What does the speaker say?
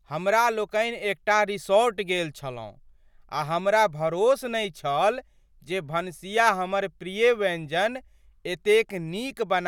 हमरा लोकनि एकटा रिसॉर्ट गेल छलहुँ आ हमरा भरोस नहि छल जे भनसिया हमर प्रिय व्यञ्जन एतेक नीक बना